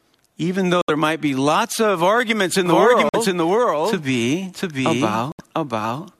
even though there might be lots of arguments in the world, to be about